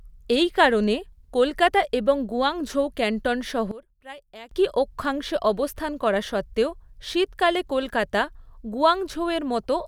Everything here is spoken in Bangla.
এই কারণে, কলকাতা এবং গুয়াংঝৌ ক্যান্টন শহর প্রায় একই অক্ষাংশে অবস্থান করা সত্ত্বেও শীতকালে কলকাতা গুয়াংঝৌ এর মত